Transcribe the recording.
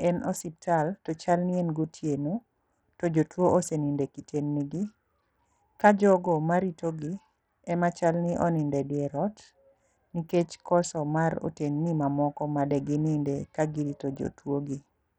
en osiptal, to chal ni en gotieno to jotuo oseninde otendni gii, ka jogo maritogi, ema chal ni oninde dierot, nikech koso mag otendni mamoko ma degininde ka girito jotuogi.